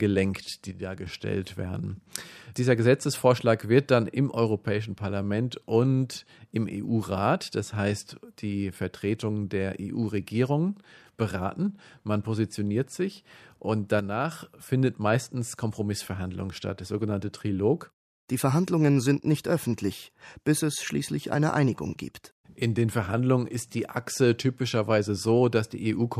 gelenkt, die da gestellt werden. Dieser Gesetzesvorschlag wird dann im Europäischen Parlament und im EU-Rat, das heißt die Vertretung der EU-Regierung, beraten. Man positioniert sich und danach findet meistens Kompromissverhandlungen statt, der sogenannte Trilog. Die Verhandlungen sind nicht öffentlich, bis es schließlich eine Einigung gibt. In den Verhandlungen ist die Achse typischerweise so, dass die